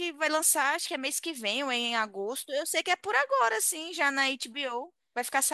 que vai lançar, acho que é mês que vem ou em agosto. Eu sei que é por agora, sim, já na HBO. Vai ficar